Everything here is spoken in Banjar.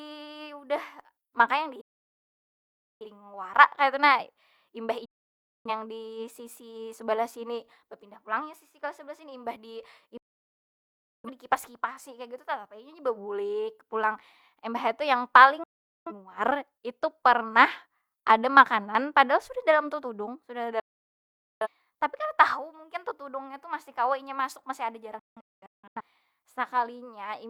maka yang wara kaytu nah. Imbah yang di sisi sabalah sini, bapindah pulang inya sisi ka sabalah sini. Imbah di dikipas- kipasi kaytu, tatap ai inya babulik pulang. Imbah itu yang paling muar, itu pernah ada makanan, padahal sudah dalam tatudung. Sudah dalam tapi kada tahu, mungkin tatudungnya tu masih kawa inya masuk. Masih ada jarang- jarang kaytu nah. Sakalinya